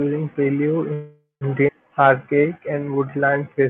during the Paleoindian, Archaic, and Woodland